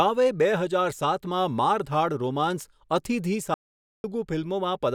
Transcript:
રાવે બે હજાર સાતમાં મારધાડ રોમાન્સ 'અથિધિ' તેલુગુ ફિલ્મોમાં